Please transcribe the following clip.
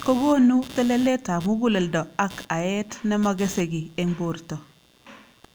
kokonu telelet ab mukuleldo ak aet nemakese ki eng borto.